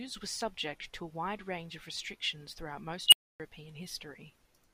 were subject to a wide range of restrictions throughout most European history.